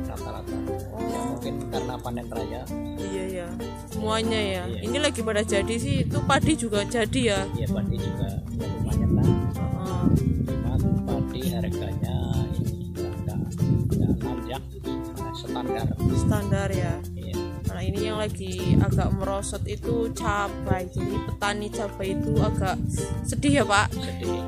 rata-rata ya, oh. ya, mungkin karena panen raya iya ya semuanya ya iya. ini lagi pada jadi sih itu padi juga jadi ya iya padi juga ya, lumayan lah uh-huh. cuman padi harganya ini agak enggak, ya standar standar ya ini yang lagi agak merosot itu cabai jadi petani cabai itu agak sedih ya pak sedih